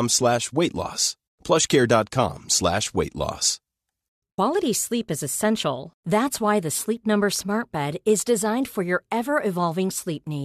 slash weight loss. Plushcare.com slash weight loss. Quality sleep is essential. That's why the Sleep Number Smart Bed is designed for your ever evolving sleep